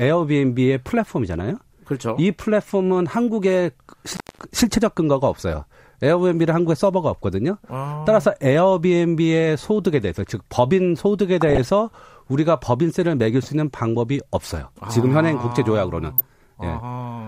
에어비앤비의 플랫폼이잖아요. 그렇죠. 이 플랫폼은 한국에 실체적, 실체적 근거가 없어요. 에어비앤비는 한국에 서버가 없거든요. 아. 따라서 에어비앤비의 소득에 대해서 즉 법인 소득에 대해서 우리가 법인세를 매길 수 있는 방법이 없어요. 지금 아. 현행 국제 조약으로는. 예.